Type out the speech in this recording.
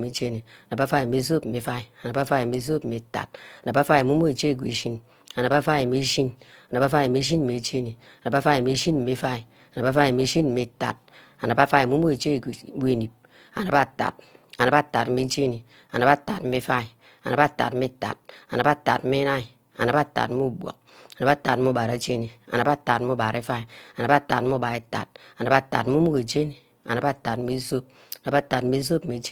mmeh jeni, anip auai mmeh zup mi iuai, anip auai mmeh zup meh itat, anip auai mmeh umogo zup mmeh jeni, anip auai mmeh shin, anip auai mmeh shin mmeh jeni, anip auai mmeh shin meh iuai, anip auai mmeh shin mmeh itat, anip auai mmeh umugor jeni, anip attat mmeh iuai, anip attat mmeh jeni, anip attat mmeh iuai, anip attat mmeh itat, anip attat meh inine, anip attat mmeh ubuck, anip attat mmeh ubara jeni, anip attat mmeh ubara iuai, anip attat mmeh ubara itat, anip attat mmeh umugor jeni, anip attat meh zup, anip atrar mmeh zup meh